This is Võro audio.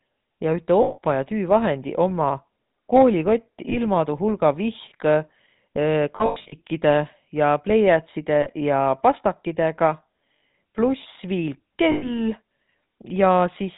Ja üte oppaja tüüvahendiq ommaq: koolikott ilmadu hulka vihkõ, ksustikidõ, pleiätside ja pastakidõga, pluss viil kell, ja sis